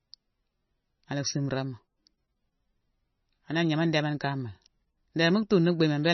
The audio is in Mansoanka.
ala simramo. Hana gna ndéméne kaama lé, nderi mu tuuni buyima, mbéla